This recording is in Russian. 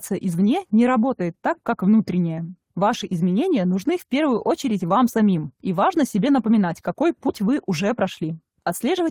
извне не работает так, как внутренняя. Ваши изменения нужны в первую очередь вам самим, и важно себе напоминать, какой путь вы уже прошли. Отслеживать